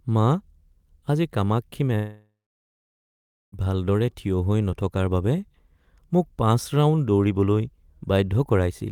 মা, আজি কামাক্ষী ভালদৰে থিয় হৈ নথকাৰ বাবে মোক ৫ ৰাউণ্ড দৌৰিবলৈ বাধ্য কৰাইছিল।